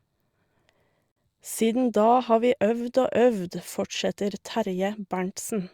- Siden da har vi øvd og øvd, fortsetter Terje Berntsen.